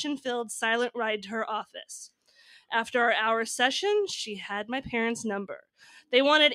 filled silent ride to her office. After our hour session, she had my parents' number. They wanted